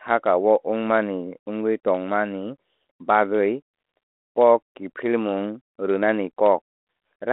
sakao wngmani wngwi tongmanini bagwi kok kiphilmung rwnani kok.